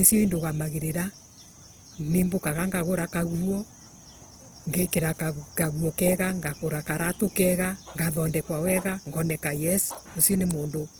nicio indugamagirira. nimbukaga ngigura kaguo ngekira kaguo kega ngagura. karatu kega ngathonde kwa wega ngoneka yes ucio ni mundu